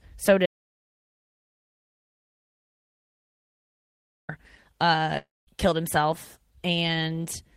so did uh, killed himself, and